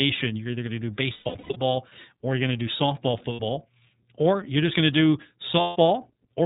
You're either going to do baseball, football, or you're going to do softball, football, or you're just going to do softball or